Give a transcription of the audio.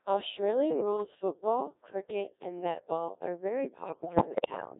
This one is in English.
Australian rules football, cricket and netball are all very popular in the town.